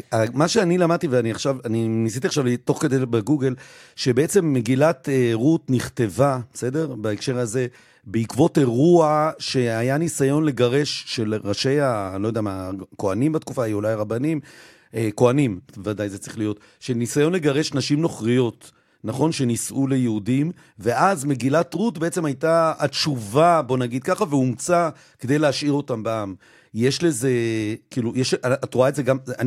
מה שאני למדתי, ואני עכשיו, אני ניסיתי עכשיו תוך כדי בגוגל, שבעצם מגילת אה, רות נכתבה, בסדר? בהקשר הזה, בעקבות אירוע שהיה ניסיון לגרש של ראשי ה... לא יודע מה, הכוהנים בתקופה, היו אולי הרבנים, אה, כוהנים, ודאי זה צריך להיות, של ניסיון לגרש נשים נוכריות. נכון שנישאו ליהודים, ואז מגילת רות בעצם הייתה התשובה, בוא נגיד ככה, ואומצה כדי להשאיר אותם בעם. יש לזה, כאילו, יש, את רואה את זה גם,